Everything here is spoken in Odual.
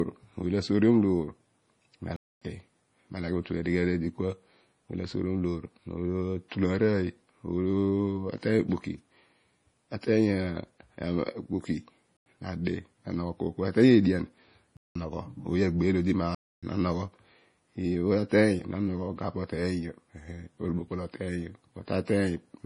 asoorium loor aami alike ami alike marooy lo idikua olo atulan rooy olo ateiy okpoki atriy okpoki nadi koiy kooy. n ateiy edian nogho ibha ateiy pun ngho ga poteiyio ateiy puna